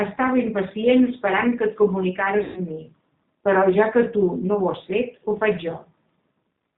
Estava impacient esperant que et comunicares amb mi, però ja que tu no ho has fet, ho faig jo.